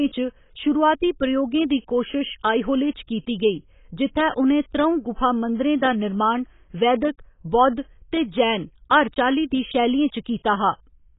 च शुरूआती प्रयोगें दी कोशश आईहोले च कीती गेई, जित्थै उ'नें त्र'ऊं गुफा मंदिरें दा निर्माण वैदिक, बौद्ध ते जैन हर चाल्ली दी शैलियें च कीता हा।